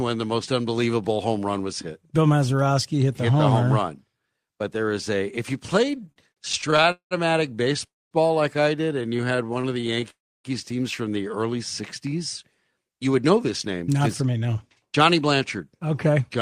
when the most unbelievable home run was hit. Bill Mazeroski hit the, hit the home run but there is a if you played Strat-O-Matic baseball like I did and you had one of the Yankees teams from the early 60s, you would know this name. Not for me, no. Johnny Blanchard. Okay.